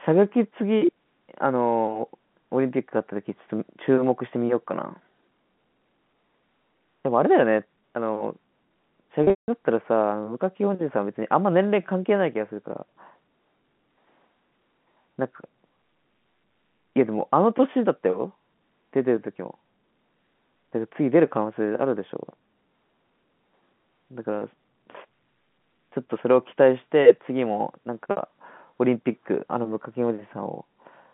射撃次、あのーオリンピックがあった時、ちょっと注目してみようかな。でもあれだよね、あのー射撃だったらさ、あの無課金おじさんは別にあんま年齢関係ない気がするから、なんか、いやでもあの年だったよ。出てる時も。だから次出る可能性あるでしょう。だから、ちょっとそれを期待して、次も、なんか、オリンピック、あの、無課金おじさんを、